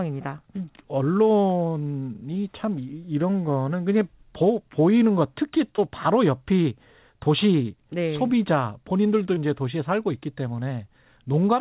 상황입니다. 언론이 참 이런 거는 그냥 보, 보이는 것 특히 또 바로 옆이 도시 네. 소비자 본인들도 이제 도시에 살고 있기 때문에 농가랄지